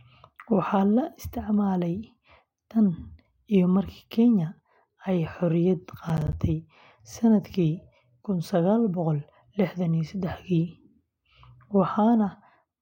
Waxaa la isticmaalay tan iyo markii Kenya ay xorriyadda qaadatay kun sagaal boqol liixdan iyo sedaxdii, waxaana